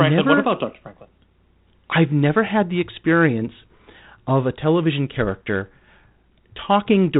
Franklin. Never, what about Dr. Franklin? I've never had the experience of a television character talking